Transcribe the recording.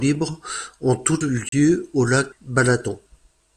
libre ont toutes lieues au lac Balaton.